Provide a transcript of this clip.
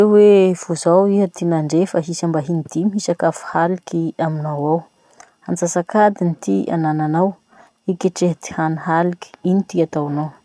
hoe vo zao iha ty nandre fa hisy ambahiny dimy hisakafo haliky aminao ao. Antsasak'adiny ty anananao hiketreha ty hany haliky. Ino ty ataonao?